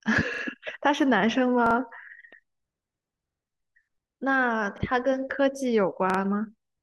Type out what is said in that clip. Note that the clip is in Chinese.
他是男生吗？那他跟科技有关吗？